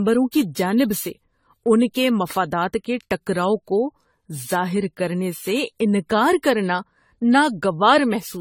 ممبروں کی جانب سے ان کے مفادات کے ٹکراؤ کو ظاہر کرنے سے انکار کرنا ناگوار محسوس